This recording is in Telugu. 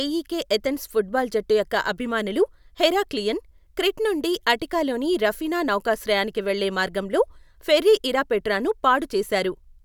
ఏఈకే ఏథెన్స్ ఫుట్బాల్ జట్టు యొక్క అభిమానులు హెరాక్లియన్, క్రీట్ నుండి అటికాలోని రఫీనా నౌకాశ్రయానికి వెళ్లే మార్గంలో ఫెర్రీ ఇరపెట్రాను పాడు చేశారు.